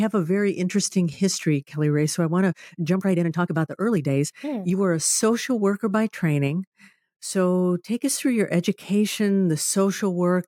have a very interesting history, Kelly Rae. So I want to jump right in and talk about the early days. Hmm. You were a social worker by training. So take us through your education, the social work,